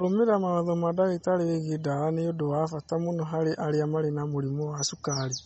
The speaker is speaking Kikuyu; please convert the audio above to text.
Kũrũmĩrĩra mawatho ma ndagĩtarĩ wĩgiĩ ndawa nĩ ũndũ wa bata mũno harĩ arĩa marĩ na mũrimũ wa cukari.